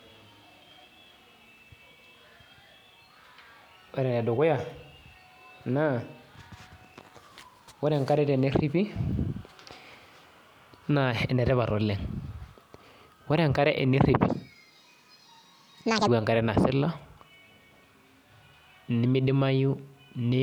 enedukuya, naa ore enkare tenerripi, naa enetipat oleng. Ore enkare enerripi, naa keeku enkare nasila, nimidimayu